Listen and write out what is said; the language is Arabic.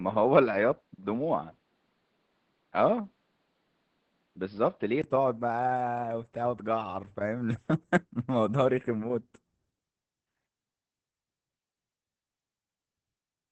ما هو العياط دموع اه بالظبط ليه تقعد بقى وبتاع وتجعر فاهم الموضوع رخم موت